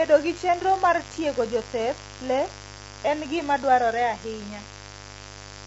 Bedo gi chenro mar tiego jothedh le en gima dwarore ahinya.